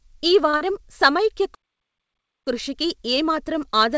ఈ వారం సమైక్య కృషికి ఏ మాత్రం